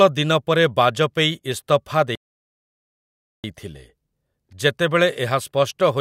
ଦିନ ପରେ ବାଜପେୟୀ ଇସ୍ତଫା ଦେଇଥିଲେ, ଯେତେବେଳେ ଏହା ସ୍ପଷ୍ଟ